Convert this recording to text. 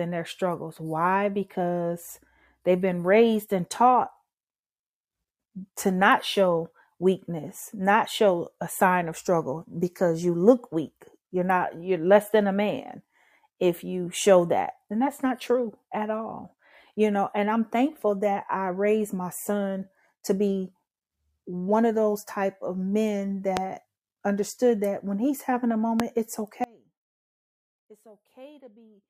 and their struggles. Why? Because they've been raised and taught to not show weakness, not show a sign of struggle because you look weak, you're not, you're less than a man if you show that. And that's not true at all. You know, and I'm thankful that I raised my son to be one of those type of men that understood that when he's having a moment, it's okay.